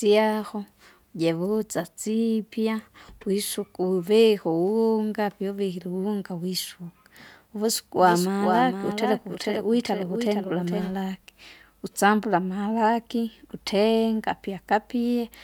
tihako, jivutsasipya, wisuku uvike uwunga piuvikire uwunga wisuka. Uvusiku wamaraki utereka ute- witara ukutengura amaharaki, utsambula amalaki, utenga apyakapie